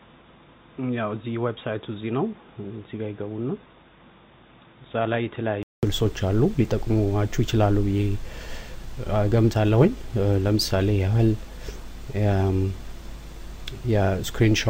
ያው እዚህ ዌብሳይቱ እዚህ ነው እዚህ ጋር ይገቡና እዛ ላይ የተለያዩ ቱልሶች አሉ ሊጠቅሙችሁ ይችላሉ ብዬ ገምታለሁኝ። ለምሳሌ ያህል የስክሪንሾት